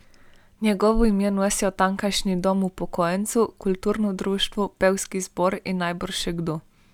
Njegovo ime nosijo tamkajšnji dom upokojencev, kulturno društvo, pevski zbor in najbrž še kdo.